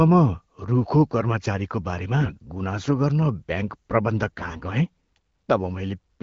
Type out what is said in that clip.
म रुखो कर्मचारीको बारेमा गुनासो गर्न ब्याङ्क प्रबन्धककहाँ गएँ तब मैले